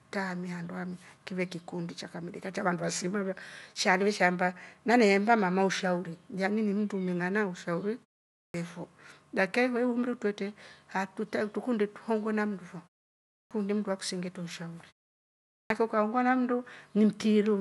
mtamie handu hamu kive kikundi cha familika- vandu va sima shari ve sha amba nalehemba mama ushauri yani ni mndu aling'ana akushauri uvefo dakika hihoyi umri twretre hatuta- trukundi truhongwe na mndu fo ngikundi mndu akisengetre ushauri ake ukahongwa na mndu ni mtiiri